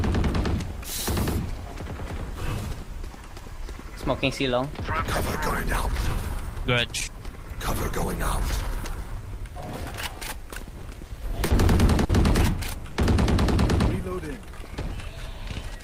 Smoking C long. Cover going out. Good. Cover going out. Reload in.